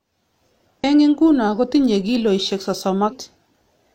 eng inguno kotinye kilonik sosom